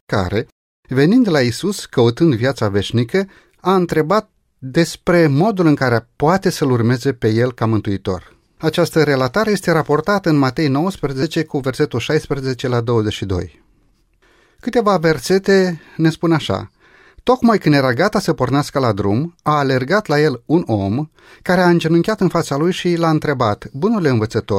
care, venind la Isus, căutând viața veșnică, a întrebat despre modul în care poate să-L urmeze pe El ca mântuitor. Această relatare este raportată în Matei 19 cu versetul 16 la 22. Câteva versete ne spun așa, Tocmai când era gata să pornească la drum, a alergat la el un om care a îngenunchiat în fața lui și l-a întrebat, Bunule învățător,